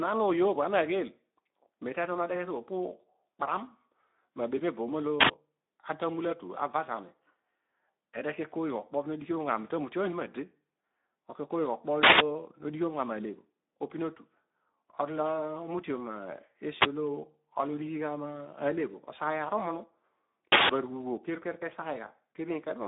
ana oiy obho. ana gheel kparam abel meboom oho ana ta mula atu awa zami then eki ekoiy gha mo kpo bho no dighiom gha male bho ami ta mutiom ni maade lo okoyogh okpo bho no dighiom gha ma ale bho opin otu lo omutiom esi olo odighi alebhol orol aseiy gha arumunu. ibaru ghuugh keru kesaiyogh kebirogh